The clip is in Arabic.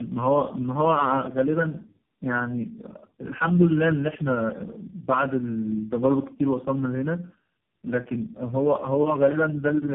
ما هو ما هو غالبا يعني الحمد لله اللي احنا بعد التجارب الكتير وصلنا لهنا لكن هو هو غالبا ده اللي